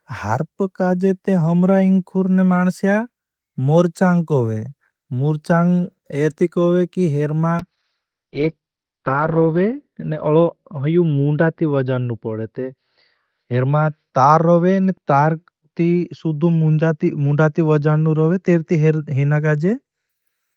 हर्प काजे ते हमरा इंखुरने मानस्या मोरचां कोवे। मोरचां कोवे कि हर मा एक तार रोवे, अलो हयू मुण्डा ती वजाननु पड़ेते। हर मा तार रोवे, ती सुदू मुण्डा ती वजाननु रोवे, तेर ती हिनागाजे